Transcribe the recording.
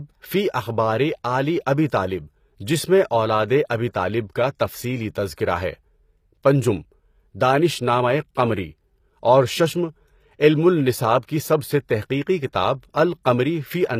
فی اِخبارِ آلِ اَبِی طالب جس میں اولادِ ابی طالب کا تفصیلی تذکرہ ہے۔ پنجم: دانشنامۂ قمری، اور ششم: علم الاَنساب کی سب سے تحقیقی کتاب القمری فی